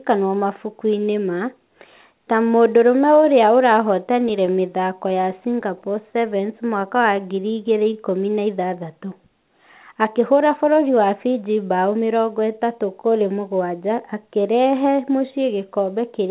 mabuku-inĩ ma .....ta mũndũrume ũrĩa ũrahotanire mĩthako ya singapore sevens mwaka wa ngiri igĩrĩ na ikũmi na ithathatũ . Akĩhũra bũrũri wa fiji bao mĩrongo ĩtatũ kũrĩ mũgwaja akĩrehe mũciĩ gĩkobe kĩrĩa